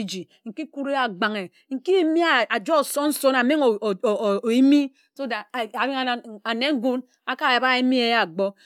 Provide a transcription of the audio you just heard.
nki kuri ye akpanghe nki yim ye ajoe son̄-son̄ amenghe oyimi so that abing a nan ane nkun akaba yim ye akpo